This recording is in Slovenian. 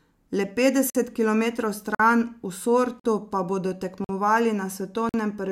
Le petdeset kilometrov stran, v Sortu, pa bodo tekmovali na svetovnem